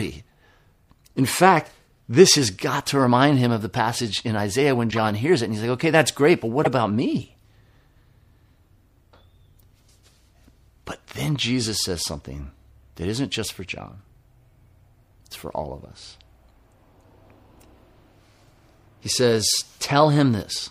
In fact, this has got to remind him of the passage in Isaiah when John hears it. And he's like, okay, that's great, but what about me? But then Jesus says something that isn't just for John, it's for all of us. He says, Tell him this.